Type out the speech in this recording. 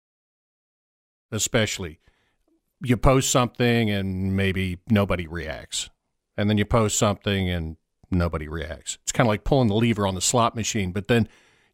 social media especially. You post something and maybe nobody reacts and then you post something and nobody reacts. It's kind of like pulling the lever on the slot machine, but then